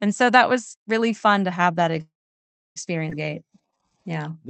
And so that was really fun to have that experience the gate. Yeah.